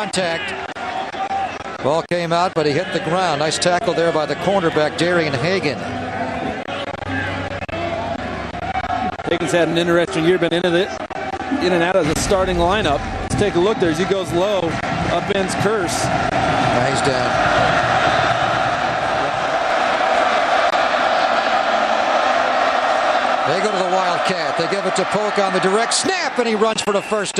contact. Ball came out, but he hit the ground. Nice tackle there by the cornerback, Darian Hagan. Hagan's had an interesting year, been in, in and out of the starting lineup. Let's take a look there as he goes low. Upends Kearse. Now he's down. They go to the Wildcat. They give it to Polk on the direct snap, and he runs for the first